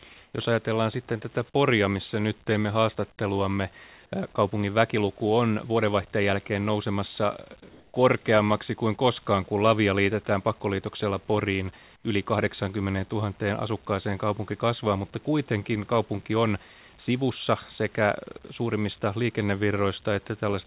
Jos ajatellaan sitten tätä Poria, missä nyt teemme haastatteluamme, kaupungin väkiluku on vuodenvaihteen jälkeen nousemassa korkeammaksi kuin koskaan, kun lavia liitetään pakkoliitoksella Poriin yli 80 000 asukkaaseen kaupunki kasvaa, mutta kuitenkin kaupunki on sivussa sekä suurimmista liikennevirroista että tällaista